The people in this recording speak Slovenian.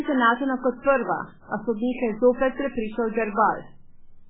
izenačena kot prva, a sodnike je zopet prepričal Derbal.